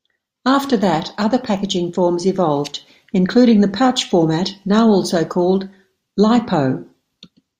After that, other packaging forms evolved, including the pouch format now also called "LiPo".